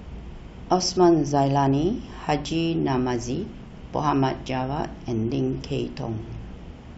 Osman Zailani Haji Namazie Mohd Javad and Lim Kay Tong